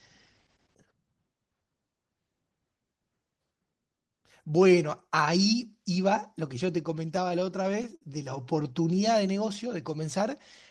Bueno, ahí iba lo que yo te comentaba la otra vez de la oportunidad de negocio de comenzar